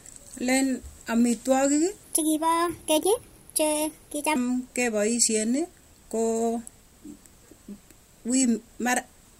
Alen amitwokiki chikipoo keny che kicham kepoisyeni koo, wi mara